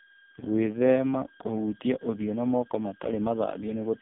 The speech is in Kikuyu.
Gwĩthema kũhutia ũthiũ na moko matarĩ mathambie nĩ